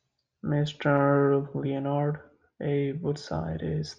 Mr. Leonard A. Woodside is